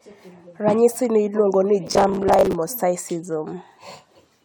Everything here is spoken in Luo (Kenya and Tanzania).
ranyisi ni iluongo ni germline mosaicism